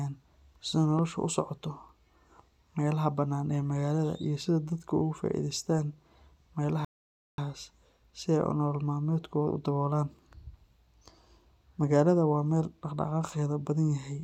sida noloshu u socoto meelaha bannaan ee magaalada iyo sida dadku uga faa’iideystaan meelahaas si ay nolol maalmeedkooda u daboolaan. Magaalada waa meel dhaq-dhaqaaqeeda badan yahay